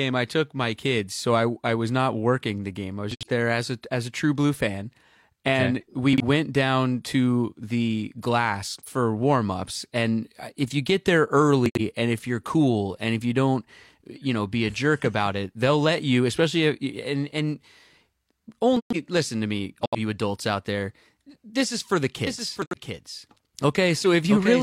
game, I took my kids. So I, I was not working the game. I was just there as a, as a true blue fan. And okay. we went down to the glass for warm ups. And if you get there early and if you're cool and if you don't, you know, be a jerk about it, they'll let you, especially, if, and, and only listen to me, all you adults out there. This is for the kids. Okay, so if you really